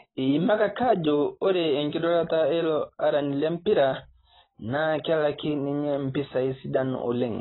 Eimakaki ajo ore enkidurata eilo arani lempira naa kelaki ninye mpisai sidan oleng'